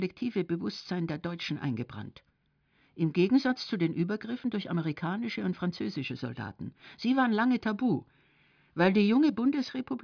kollektive Bewusstsein der Deutschen eingebrannt. Im Gegensatz zu den Übergriffen durch amerikanische und französische Soldaten. Sie waren lange tabu, weil die junge Bundesrepublik